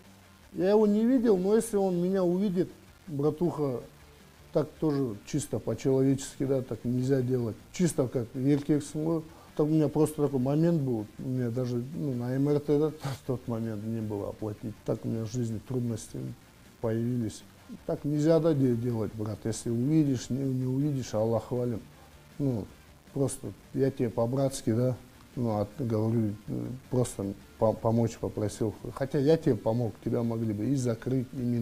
Я его не видел, но если он меня увидит, братуха, так тоже чисто по-человечески, да, так нельзя делать, чисто как Еркексмур, ну, там у меня просто такой момент был, у меня даже ну, на МРТ этот в тот момент не было оплатить. Так у меня в жизни трудности появились. Так нельзя да, делать, брат. Если увидишь, не, не увидишь, Аллах валим. Ну, просто я тебе по-братски, да, ну, от, говорю, э, просто помочь попросил. Хотя я тебе помог, тебя могли бы и закрыть, и